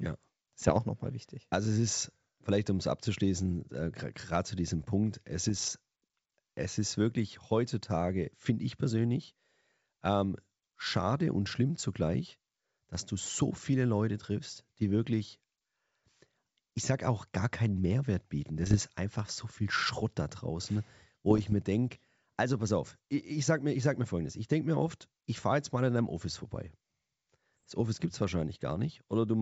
Ja. ist ja auch nochmal wichtig. Also es ist vielleicht um es abzuschließen, äh, gerade zu diesem Punkt, es ist, es ist wirklich heutzutage, finde ich persönlich, ähm, schade und schlimm zugleich, dass du so viele Leute triffst, die wirklich, ich sag auch, gar keinen Mehrwert bieten. Das ist einfach so viel Schrott da draußen, wo ich mir denke, also pass auf, ich, ich, sag mir, ich sag mir folgendes, ich denke mir oft, ich fahre jetzt mal an deinem Office vorbei. Das Office gibt es wahrscheinlich gar nicht. Oder du